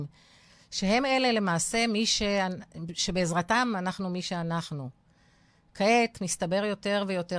שהם אלה למעשה מי ש... שבעזרתם אנחנו מי שאנחנו. כעת מסתבר יותר ויותר